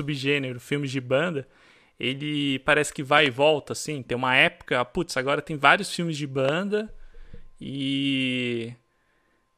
subgênero, filmes de banda, ele parece que vai e volta, assim? Tem uma época, ah, putz, agora tem vários filmes de banda e.